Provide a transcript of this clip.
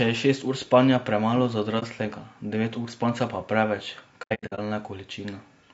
če je šest ur spanja premalo za odraslega, devet ur spanca pa preveč, kaj je idealna količina?